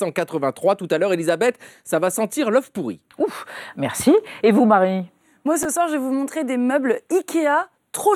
1783. Tout à l'heure, Elisabeth, ça va sentir l'œuf pourri. Ouf, merci. Et vous, Marie moi ce soir, je vais vous montrer des meubles IKEA trop